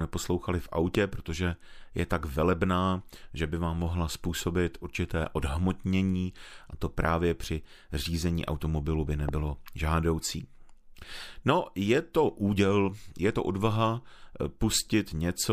neposlouchali v autě, protože je tak velebná, že by vám mohla způsobit určité odhmotnění a to právě při řízení automobilu by nebylo žádoucí. No, je to úděl, je to odvaha eh, pustit něco